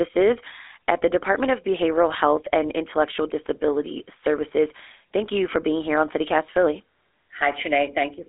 Services at the Department of Behavioral Health and Intellectual Disability Services. Thank you for being here on CityCast Philly. Hi, Trenae. Thank you